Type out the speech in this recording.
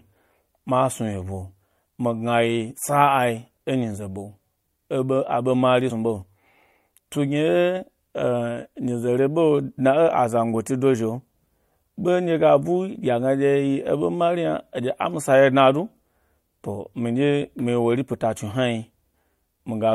ma snu yebo, mi gnayi sa’ai e nyize ɓe e ɓe, a ɓe mari snu ɓe tu gni ẻ ẻh nyize re ɓe, chna ẻ azangoti do zhi’o ɓe nɗye gab u ɗye a gna ɗye yi eɓe mari yna, aɗya a mi sa ye dna du, to, mi ɗye mi yi wori peta tsnu hnayi, miga